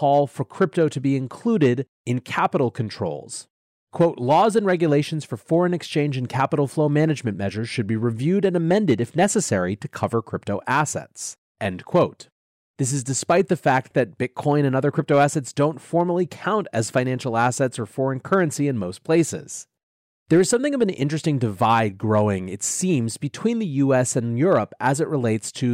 for crypto to be included in capital controls. Quote, laws and regulations for foreign exchange and capital flow management measures should be reviewed and amended if necessary to cover crypto assets. End quote. This is despite the fact that Bitcoin and other crypto assets don't formally count as financial assets or foreign currency in most places. There is something of an interesting divide growing, it seems, between the US and Europe as it relates to